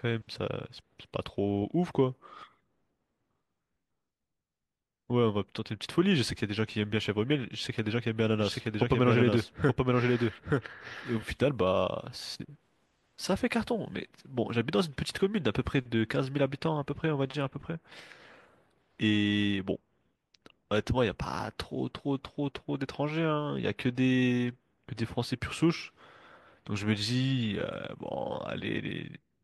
quand même. Ça, c'est c'est pas trop ouf, quoi. Ouais, on va tenter une petite folie. Je sais qu'il y a des gens qui aiment bien chèvre miel, je sais qu'il y a des gens qui aiment bien ananas. Pourquoi pas mélanger les deux? Et au final, bah, c'est- ça a fait carton. Mais bon, j'habite dans une petite commune d'à peu près de quinze mille habitants, à peu près, on va dire, à peu près. Et bon, honnêtement, il n'y a pas trop, trop, trop, trop d'étrangers, hein. Il n'y a que des, que des Français pure souche. Donc je me dis, euh, bon, allez, les, les